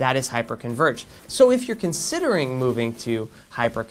That is hyperconverged. So if you're considering moving to